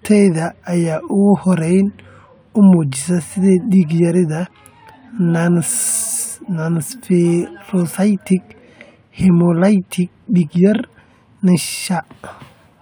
lafteeda ayaa ugu horrayn u muujisa sida dig yarida nonspherocytic hemolytic dig yari (NSHA).